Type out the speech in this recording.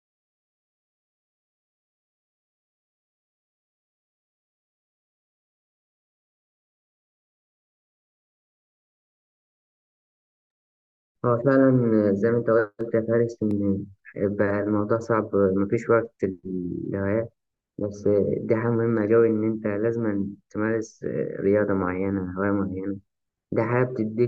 هو فعلا زي ما انت قلت يا فارس ان بقى الموضوع صعب مفيش وقت للهوايات بس دي حاجة مهمة أوي إن أنت لازم تمارس رياضة معينة هواية معينة دي حاجة بتديك